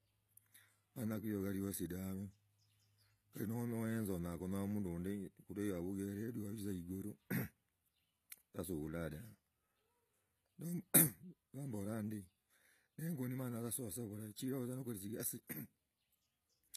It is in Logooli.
nyola kubane lihike liosi dabei khandi noenza onyala onyola kunyola omundu undi yabikila neyaiduya khubi tza tsa soovila daba lwa mbola ndi nongasotza bulahi chiloza ni guli gigasi